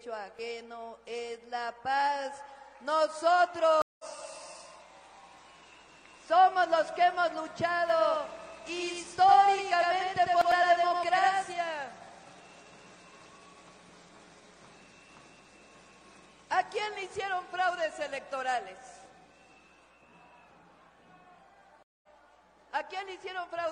ajeno es la paz. Nosotros somos los que hemos luchado históricamente por la democracia. ¿A quién le hicieron fraudes electorales? ¿A quién le hicieron fraudes